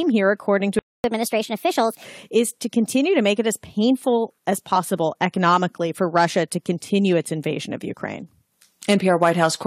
here, according to administration officials, is to continue to make it as painful as possible economically for Russia to continue its invasion of Ukraine. NPR White House